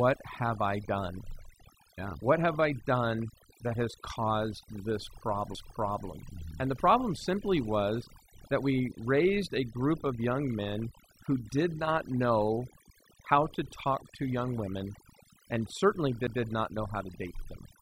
What have I done? Yeah. What have I done that has caused this problem? Mm-hmm. And the problem simply was that we raised a group of young men who did not know how to talk to young women and certainly did not know how to date them.